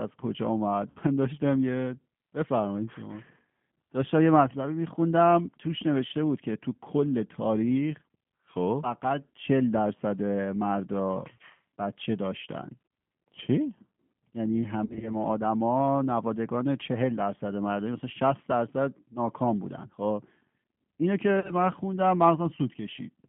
از کجا اومد من داشتم یه بفرمایید شما داشتم یه مطلبی میخوندم توش نوشته بود که تو کل تاریخ خب فقط چل درصد مردا بچه داشتن چی؟ یعنی همه ما آدما نوادگان چهل درصد مردایی مثلا 60 درصد ناکام بودن خب اینو که من خوندم مغزم سود کشید